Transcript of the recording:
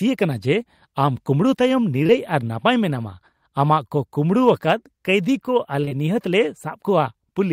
ᱟᱠᱟᱱᱟ ᱡᱮ ᱟᱢ ᱠᱩᱢᱲᱩ ᱛᱟᱭᱚᱢ ᱱᱤᱨᱟᱹᱭ ᱟᱨ ᱱᱟᱯᱟᱭ ᱢᱮᱱᱟᱢᱟ ᱾ ᱟᱢᱟᱜ ᱠᱚ ᱠᱩᱢᱲᱩ ᱟᱠᱟᱫ ᱠᱟᱹᱭᱫᱷᱤ ᱠᱚ ᱟᱞᱮ ᱱᱤᱦᱟᱹᱛ ᱞᱮ ᱥᱟᱵ ᱠᱚᱣᱟ ᱾